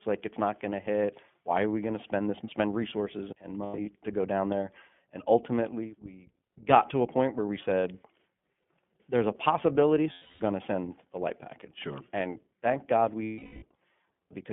like it's not going to hit. Why are we going to spend this spend resources and money to go down there? And ultimately, we got to a point where we said there's a possibility, so going to send the light package. Sure. And thank God we because